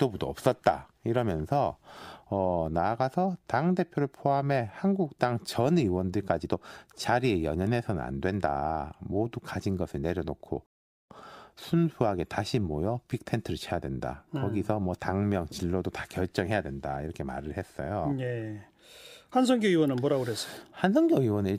지도부도 없었다. 이러면서 어, 나아가서 당 대표를 포함해 한국당 전 의원들까지도 자리에 연연해서는 안 된다. 모두 가진 것을 내려놓고 순수하게 다시 모여 빅 텐트를 쳐야 된다. 음. 거기서 뭐 당명 진로도 다 결정해야 된다. 이렇게 말을 했어요. 예. 한성규 의원은 뭐라고 그랬어요? 한성규 의원은